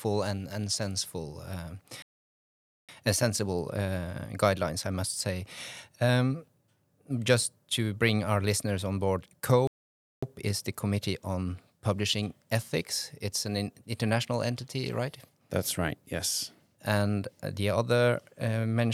and and sensible uh, uh, sensible uh, guidelines, I must say. Um, just to bring our listeners on board, COPE is the Committee on Publishing Ethics. It's an international entity, right? That's right. Yes. And the other uh,